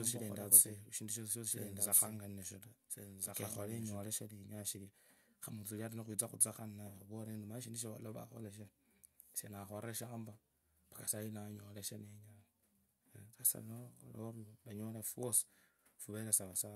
nomba khukholakho tsa shindu shosishosi shiendaa tsisendi sethakhanga nitashu taa pakaa ekhule enyule shanenyanga shilia khamutsuri enyala khwitsa khuthakha ninawe ekhuvurire eti omanye shindu shawalova asie nakharire vampaa mpaka sai nanyola shanenya ngaa sasa nukhulu ono wianyola fejusi fuvere sawasawa